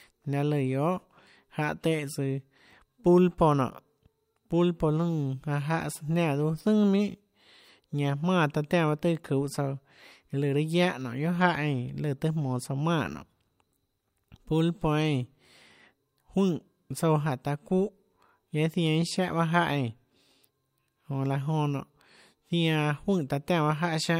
laê lùã guiohà jáhã tõhã tsøã pulpo nonê pulpo lùnã janã jáhã jniánã luâ zønà minhà ñanã jmánã taã tiánã mønâ tøhê çuhå tsouã lùã raâ guiáhã nonê guiohà jáhã eínã lùã tøhê jmonå tsouã manè nonê pulpo eínã juøè tsouã jánhå ta çuè guiaâ zianã iâ siáhã bahâ jáhã eínã jonã laã jonã nonê zianã juøè taã tiánã jáhã